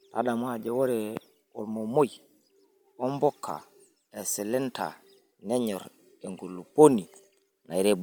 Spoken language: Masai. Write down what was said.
Tadamu ajo ore ormomoi ombukaa eslender nenyor enkupuoni nairebuk.